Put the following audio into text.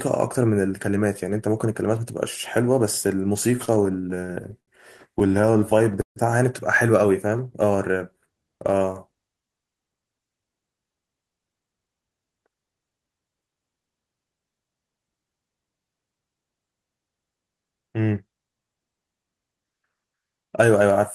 اكتر من الكلمات يعني انت ممكن الكلمات ما تبقاش حلوه بس الموسيقى وال واللي هو الفايب بتاعها يعني بتبقى حلوه قوي فاهم اه الراب اه امم ايوه ايوه عارفه